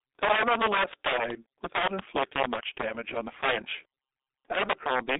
they nevertheless died without inflicting much damage on the French. Abercromby